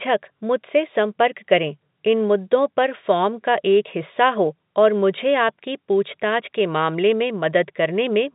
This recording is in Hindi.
मुझसे संपर्क करें इन मुद्दों पर फ़ॉर्म का एक हिस्सा हो और मुझे आपकी पूछताछ के मामले में मदद करने में